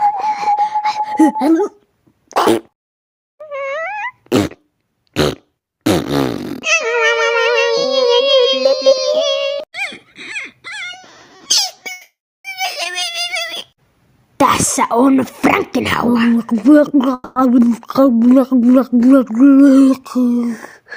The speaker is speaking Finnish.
Tässä on genau.